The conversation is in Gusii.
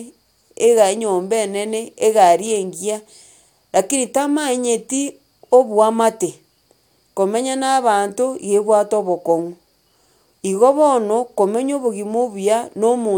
egaa enyomba enene, egari engiya, lakini tamanyeti obwamwate, komenya nabanto iga ebwate obokong'u. Igo bono, komenya obogima obuya na omonto